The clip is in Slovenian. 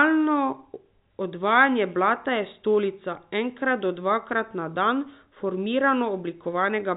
odvajanje blata je stolica enkrat do dvakrat na dan formirano oblikovanega